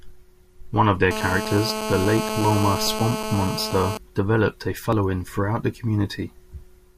One of their characters-the Lake Welmer Swamp Monster-developed a following throughout the community.